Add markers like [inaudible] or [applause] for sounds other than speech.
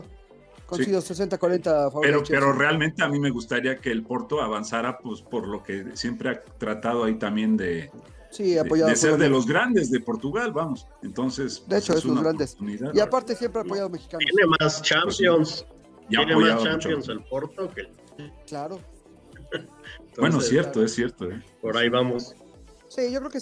60-40 Pero, pero realmente a mí me gustaría que el Porto avanzara pues, por lo que siempre ha tratado ahí también de, sí, ser de los grandes de Portugal, vamos. Entonces, de pues, hecho, es, los grandes. Y aparte siempre ha apoyado a mexicanos. Tiene más Champions. Pues tiene más Champions el Porto que el... Claro. [laughs] bueno, cierto, es cierto. ¿eh? Por ahí vamos. Sí, yo creo que